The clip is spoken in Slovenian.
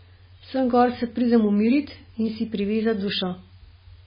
Sem gor se pridem umirit in si privezat dušo.